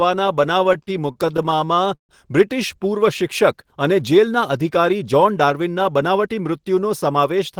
થવાના બનાવટી મુકદમામાં બ્રિટિશ પૂર્વ શિક્ષક અને જેલના અધિકારી જ્હોન ડાર્વિનના બનાવટી મૃત્યુનો સમાવેશ